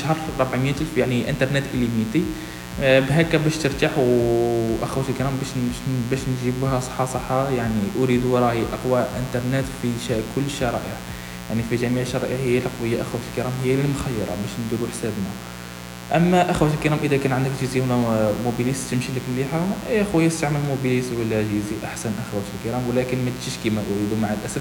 شهر 400 الف يعني انترنت اليميتي آه، بهكا باش ترتاح واخوتي الكرام باش باش نجيبوها صحه صحه يعني اريد وراي اقوى انترنت في كل شرائح يعني في جميع الشرائح هي القويه اخوتي الكرام هي المخيره باش نديرو حسابنا اما اخوتي الكرام اذا كان عندك جيزي ولا موبيليس تمشي لك مليحه يا إيه خويا استعمل موبيليس ولا جيزي احسن اخوتي الكرام ولكن ما تجيش كما اريد مع الاسف